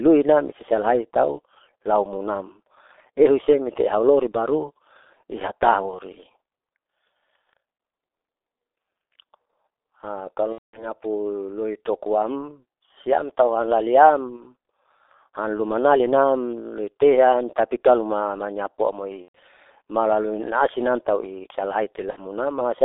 luinam salahai tau lau munam iheusiem ite'e hauluri baru ihatauri kalo manyapu loitokoam siamntan haulaliam hanlumanalin an luiteam tapi kalo mamanyapuam loi mala lutu naasinam taui salahiti lamunam masiam